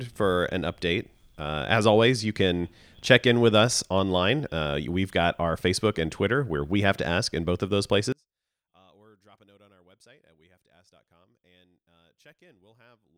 for an update. Uh, as always, you can check in with us online. Uh, we've got our Facebook and Twitter where we have to ask in both of those places uh, or drop a note on our website at wehavetoask.com and uh, check in. We'll have